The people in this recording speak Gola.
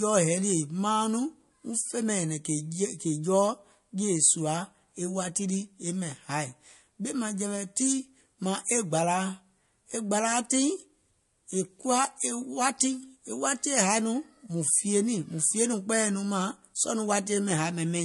jɔɔ hɛ̀ɛ lii è maaŋ nɔŋ mùŋ fè ɓɛìŋ nyɛ̀nɛ̀ŋ kèè jɔɔ e jèè sùȧ e wati lii è ɓɛìŋ haì. Ɓìèmaŋjɛ̀wɛ̀ tii, mȧȧŋ e gbàlȧa, e gbȧlȧa tiŋ è kuwa e wati, e watiɛ̀ haì nɔŋ mùŋ fìyè niìŋ, mùŋ fìyèìŋ nɔŋ kpɛɛyɛ̀ìŋ nɔŋ mȧaŋ, sɔɔ̀ nɔŋ e wati ɓɛìŋ haì maiŋ ɓɛìŋ